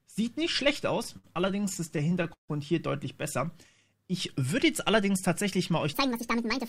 Sieht nicht schlecht aus, allerdings ist der Hintergrund hier deutlich besser. Ich würde jetzt allerdings tatsächlich mal euch zeigen, was ich damit meinte vorhin, dass das richtig,